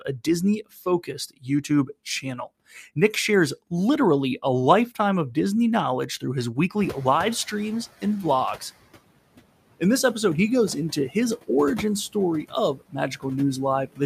a Disney focused YouTube channel. Nick shares literally a lifetime of Disney knowledge through his weekly live streams and vlogs. In this episode, he goes into his origin story of Magical News Live, the